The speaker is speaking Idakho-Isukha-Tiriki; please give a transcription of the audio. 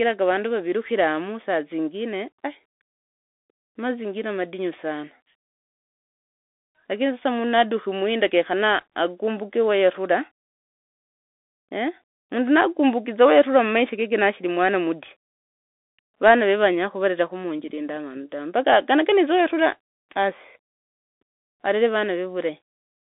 gavandu vavirakiramu saa zingine ai mazingira madinyu sana. Lakini sasa mundu nanduki muhindira ganyekana akumbuke wayatura, mundu nakumbuki za vayatura mmaisha yeye nashiri mwana mudi, vana vere si vanyara kuvareteraku munjira indamanu dave mpaka aganayane wayatura basi avere vana veve vurahi.